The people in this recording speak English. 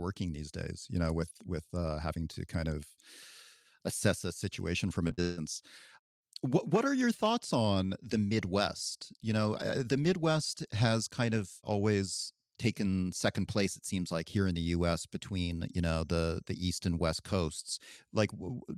working these days. You know, with with uh, having to kind of assess a situation from a distance. What what are your thoughts on the Midwest? You know, uh, the Midwest has kind of always taken second place it seems like here in the US between you know the the east and west coasts like